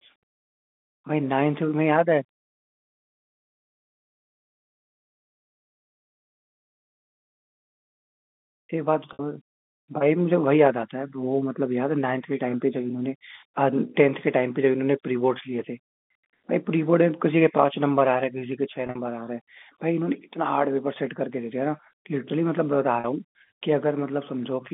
भाई नाइन्थ में याद है एक बात बताओ भाई मुझे वही याद आता है वो मतलब याद है नाइन्थ के टाइम पे जब इन्होंने टेंथ के टाइम पे जब इन्होंने प्री बोर्ड्स लिए थे भाई प्री बोर्ड में किसी के पांच नंबर आ रहे हैं किसी के छह नंबर आ रहे हैं भाई इन्होंने इतना हार्ड पेपर सेट करके दे दिया ना लिटरली मतलब बता रहा हूँ कि अगर मतलब समझो